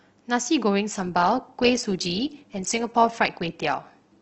Nasi Goreng Sambal Kuih Suji and Singapore Fried Kway Tiao